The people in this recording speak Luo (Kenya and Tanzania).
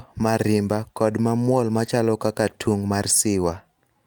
marimba kod mamuol machalo kaka tung' mar siwa.